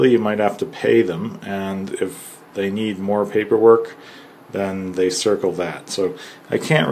you might have to pay them, and if they need more paperwork, then they circle that. So I can't